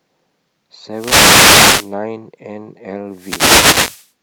seven B nine N L V